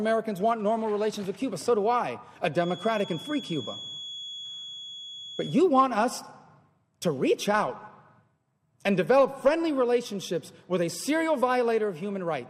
Americans want normal relations with Cuba. So do I, a democratic and free Cuba. But you want us to reach out and develop friendly relationships with a serial violator of human rights